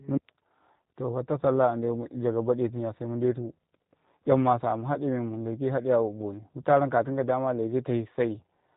to fatta sallaya jaja baɗe tumya semu ndetu ϓam masa muhaɗe memu lauke haɗe mutaran katum kada maya lauke tai sai